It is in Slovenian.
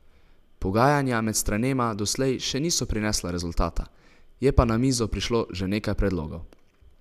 Pogajanja med stranema doslej še niso prinesla rezultata, je pa na mizo prišlo že nekaj predlogov.